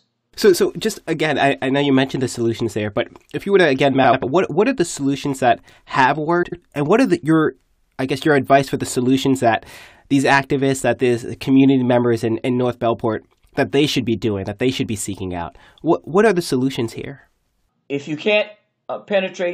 So, so just again, I, I know you mentioned the solutions there, but if you were to again map out what what are the solutions that have worked, and what are the, your I guess your advice for the solutions that these activists, that these community members in, in North Bellport, that they should be doing, that they should be seeking out? What, what are the solutions here? If you can't uh, penetrate